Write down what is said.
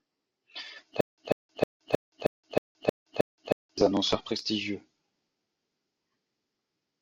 La des annonceurs prestigieux.